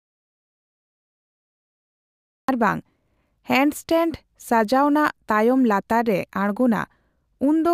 ᱟᱨᱵᱟᱝ ᱦᱮᱱᱰᱥᱴᱮᱱᱰ ᱥᱟᱡᱟᱣᱱᱟᱜ ᱛᱟᱭᱚᱢ ᱞᱟᱛᱟᱨ ᱨᱮ ᱟᱲᱜᱚᱱᱟ, ᱩᱱᱫᱚ